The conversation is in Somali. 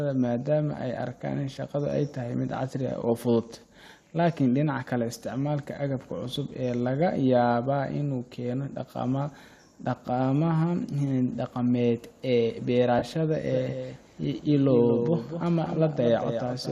maadaama ay arkaan in shaqadu tahay mid casri ah oo fudud. Laakiin dhinaca kale, isticmaalka agabka cusub ayaa laga yaabaa inuu keeno in dhaqamada dhaqameed ee beerashada la iloobo ama la dayaco, taasoo